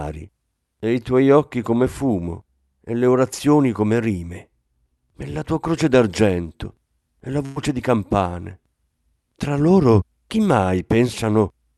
e i tuoi occhi come fumo, e le orazioni come rime, e la tua croce d'argento, e la voce di campane. Tra loro chi mai pensano